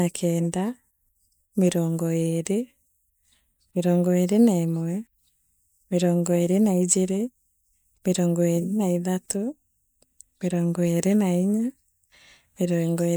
na kenda. mirongo iiri, mirongo iiri nemwe, mirongo iiri na ijiri, mirongo iiri naithatu, mirongo iiri na inya, mirongo